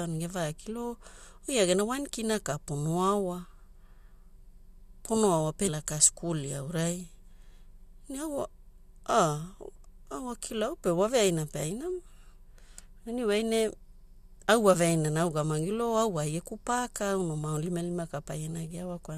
ne gevakilaao, o oi ia gena wankina ka pono aoa, pono aoa pene laka skuli aurai. Ne au a, au akilao au pe waveaina pe ai nama. Anyway ne, au waveaina ne augamagiole, o au wa ai geku paka au no ma aunilimalima ka paiana giaa wa kwalana